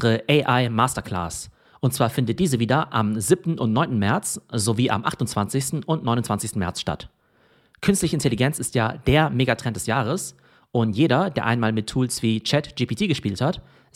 unsere AI Masterclass. Und zwar findet diese wieder am 7. und 9. März sowie am 28. und 29. März statt. Künstliche Intelligenz ist ja der Megatrend des Jahres und jeder, der einmal mit Tools wie ChatGPT gespielt hat,